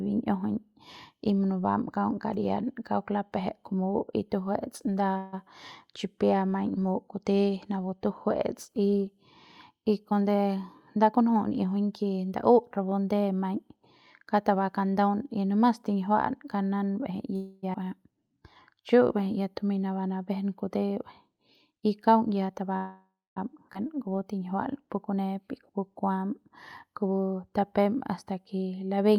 mabin'iujuiñ y munubam kaung kadian kauk lapjé kumu y tujue'ets nda chipia maiñ mu kute napu tujue'tes y y cuande nda kunju ni'iujjuiñ ke nda'ut rapu nde maiñ kata tabam kandaun y nomas tinjiua'an kanan ba'ejei ya ba'ejei chu ya tumeiñ naban manabejen kute y kaung ya tabam kupu tinjiua'am pu kunep y kupu kuam kupu tapem hasta ke labeiñ